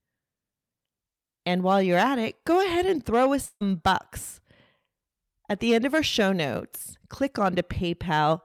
And while you're at it, go ahead and throw us some bucks. At the end of our show notes, click onto PayPal